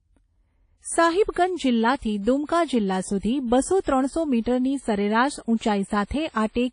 સાહિબગંજ જિલ્લાથી દુમકા જિલ્લા સુધી બસો ત્રણસો મીટરની સરેરાશ ઉંચાઈ સાથે આ